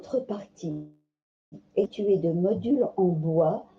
partie est constituée de modules en bois,